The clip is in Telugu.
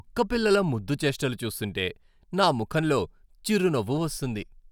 కుక్కపిల్లల ముద్దు చేష్టలు చూస్తుంటే నా ముఖంలో చిరునవ్వు వస్తుంది.